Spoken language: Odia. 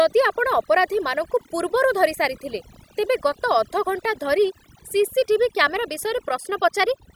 ଯଦି ଆପଣ ଅପରାଧୀମାନଙ୍କୁ ପୂର୍ବରୁ ଧରି ସାରିଥିଲେ, ତେବେ ଗତ ଅଧ ଘଣ୍ଟା ଧରି ସିସିଟିଭି କ୍ୟାମେରା ବିଷୟରେ ପ୍ରଶ୍ନ ପଚାରି